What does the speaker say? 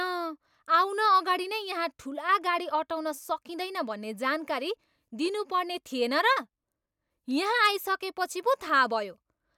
आउन अगाडि नै यहाँ ठुला गाडी अँटाउन सकिँदैन भन्ने जानकारी दिनुपर्ने थिएन र? यहाँ आइसकेपछि पो थाहा भयो।